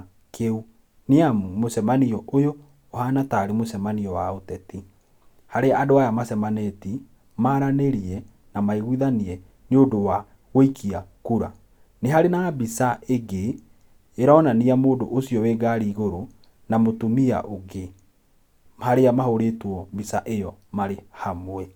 kĩũ, nĩamu mũcemanio ũyũ ũhana tarĩ mũcemanio wa ũteti, harĩa andũ aya macamanĩti, maranĩrie na maiguithanie nĩũndũ wa gũikia kura. Nĩ harĩ na mbica ĩngĩ ĩronania mũndũ ũcio wĩ ngari igũrũ na mũtumia ũngĩ harĩa mahũrĩtwo mbica ĩyo marĩ hamwe.